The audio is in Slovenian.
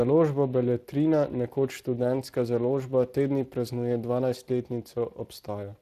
Založba Beletrina, nekoč Študentska založba, te dni praznuje dvajsetletnico obstoja.